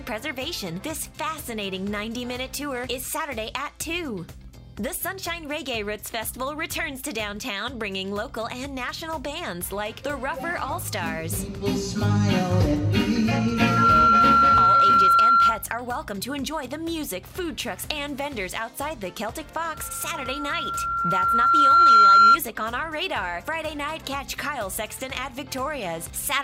preservation. This fascinating 90 minute tour is Saturday at 2. The Sunshine Reggae Roots Festival returns to downtown, bringing local and national bands like the Rougher All Stars and pets are welcome to enjoy the music, food trucks, and vendors outside the Celtic Fox Saturday night. That's not the only live music on our radar. Friday night, catch Kyle Sexton at Victoria's. Saturday